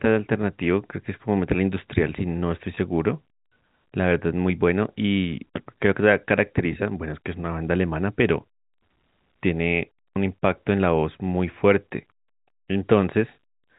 metal alternativo, creo que es como metal industrial, si no estoy seguro. La verdad es muy bueno y creo que la caracteriza, bueno, es que es una banda alemana, pero tiene un impacto en la voz muy fuerte. Entonces,